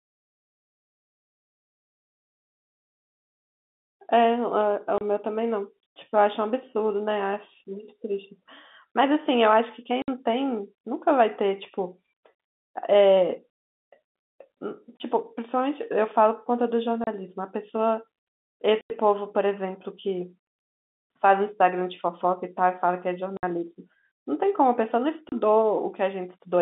É, o, meu também não. Tipo, eu acho um absurdo, né? Acho muito triste. Mas assim, eu acho que quem não tem nunca vai ter, tipo, hum, tipo, principalmente eu falo por conta do jornalismo. A pessoa, esse povo, por exemplo, que faz um Instagram de fofoca e tal, e fala que é jornalismo. Não tem como, a pessoa não estudou o que a gente estudou, a